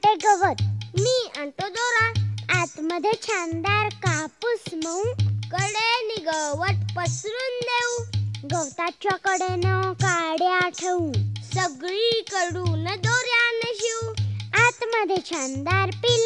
गवत मी आणतो दोरा आतमध्ये छानदार कापूस मऊ कडे गवत पसरून देऊ गवताच्या कडेनं काड्या ठेवू सगळीकडून दोऱ्यानं शिवू आतमध्ये छानदार